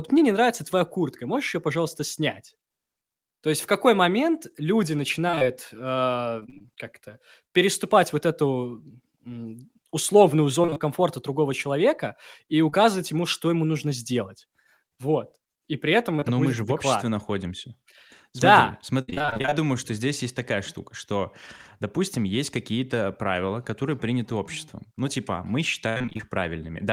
вот мне не нравится твоя куртка, можешь ее, пожалуйста, снять? То есть в какой момент люди начинают э, как-то переступать вот эту условную зону комфорта другого человека и указывать ему, что ему нужно сделать. Вот. И при этом это Но будет мы же адекватно. в обществе находимся. Смотри, да, смотри, да. я думаю, что здесь есть такая штука, что Допустим, есть какие-то правила, которые приняты обществом. Ну, типа, мы считаем их правильными. Да,